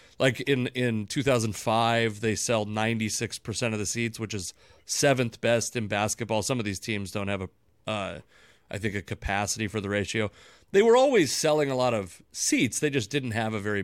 like in in 2005 they sell 96% of the seats, which is seventh best in basketball. Some of these teams don't have a uh, I think, a capacity for the ratio. They were always selling a lot of seats. They just didn't have a very